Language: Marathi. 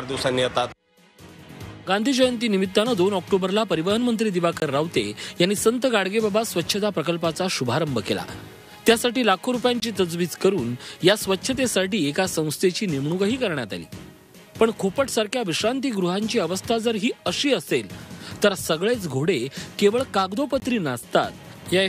दिवसांनी येतात गांधी जयंती निमित्तानं दोन ऑक्टोबरला परिवहन मंत्री दिवाकर रावते यांनी संत गाडगेबाबा स्वच्छता प्रकल्पाचा शुभारंभ केला त्यासाठी लाखो रुपयांची तजवीज करून या स्वच्छतेसाठी एका संस्थेची नेमणूकही करण्यात आली पण खोपटसारख्या विश्रांतीगृहांची अवस्था जर ही अशी असेल तर सगळेच घोडे केवळ कागदोपत्री नाचतात या